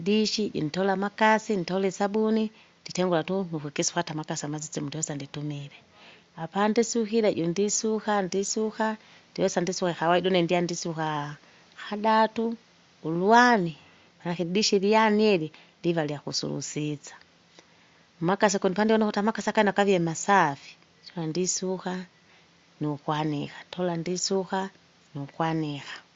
idishi, jintola amakasi, ntola isabuni, nditengula tu nukukisu ukata amakasi amazize mundiosa nditumile. Apandisukile jundisuka ndisuka ndiwesa ndisuka kawaide kawaida une ndyandisukaa kadatu! ulwani, lakidishi ilyani ili, liva lyakusurusisa, amakasi kumpandile une ukuta amakasi akana kavie masafi, syondisuka, nukwanika, tola ndisuka, nukwanika.